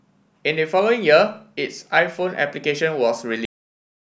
in the following year its iPhone application was released